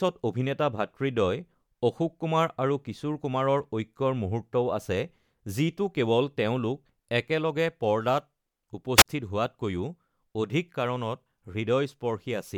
পিছত অভিনেতা ভাতৃদ্বয় অশোক কুমাৰ আৰু কিশোৰ কুমাৰৰ ঐক্যৰ মুহূৰ্তও আছে, যিটো কেৱল তেওঁলোক একেলগে পৰ্দাত উপস্থিত হোৱাতকৈও অধিক কাৰণত হৃদয়স্পৰ্শী আছিল।